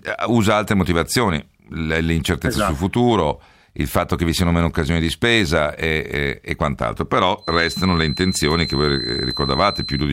eh, usa altre motivazioni, l'incertezza esatto. sul futuro, il fatto che vi siano meno occasioni di spesa e, e, e, quant'altro, però restano le intenzioni che voi ricordavate, più